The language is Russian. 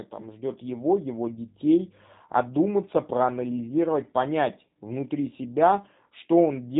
там ждет его, его детей, одуматься, проанализировать, понять внутри себя, что он